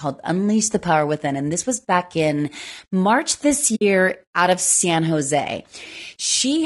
called Unleash the Power Within. And this was back in in March this year out of San Jose. She